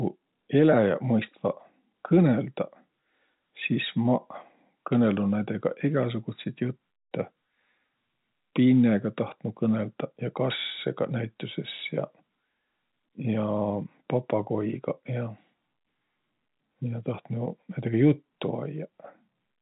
Ku eläjäq mõistvaq kõnõldaq, sis maq kõnõlnuq näidega egäsugutsit juttõ. Pinnega tahtnuq kõnõldaq ja kassõga näütüses ja, ja papagoigaq ja. Ja tahtnuq näidega juttu ajjaq.